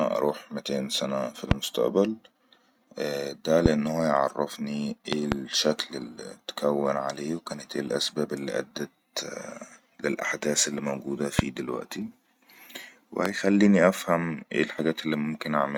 اروح متين سنة في المستئبل ده لانه يعرفني ا ايه لشكل اللي تكون عليه وكانت ايه الاسباب اللي أدت للأحداس اللي موجودة فيه دلوقتي وهيخليني افهم ايه الحاجات اللي ممكن